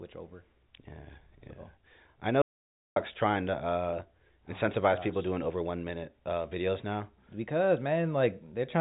over. Yeah, yeah. So. I know TikTok's trying to uh, oh incentivize oh people doing over one minute uh, videos now. Because man, like they're trying